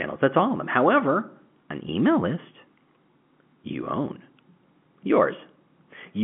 channels. That's all on them. However, an email list you own. Yours.